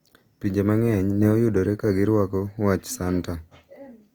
Pinje mang`eny ne oyudore ka girwaklo wach santa